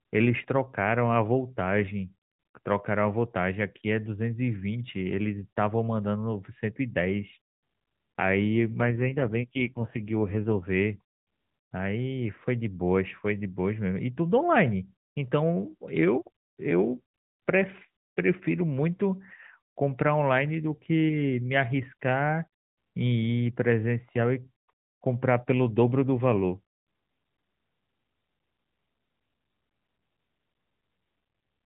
eles trocaram a voltagem. Trocaram a voltagem. Aqui é duzentos e vinte eles estavam mandando cento e dez Aí, mas ainda bem que conseguiu resolver. Aí foi de boas, foi de boas mesmo. E tudo online. Então, eu eu pref- prefiro muito comprar online do que me arriscar em ir presencial e comprar pelo dobro do valor.